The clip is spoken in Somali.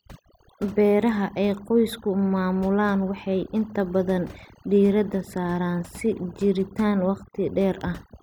Beeraha ay qoysku maamulaan waxay inta badan diiradda saaraan sii jiritaan waqti dheer ah.